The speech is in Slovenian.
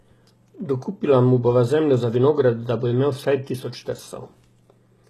Dokupila mu bova zemljo za vinograd, da bo imel vsaj tisoč trsov.